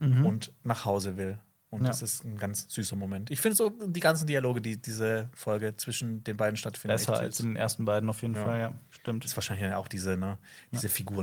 mhm. und nach Hause will. Und ja. das ist ein ganz süßer Moment. Ich finde so die ganzen Dialoge, die diese Folge zwischen den beiden stattfinden. Besser als in den ersten beiden auf jeden ja. Fall, ja. Stimmt. ist wahrscheinlich auch diese, ne, diese ja.